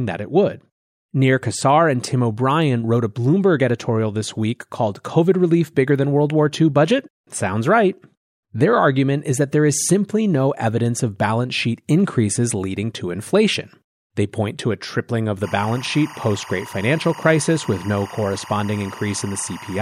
that it would? Nir Kaissar and Tim O'Brien wrote a Bloomberg editorial this week called COVID Relief Bigger Than World War II Budget? Sounds right. Their argument is that there is simply no evidence of balance sheet increases leading to inflation. They point to a tripling of the balance sheet post Great Financial Crisis with no corresponding increase in the CPI,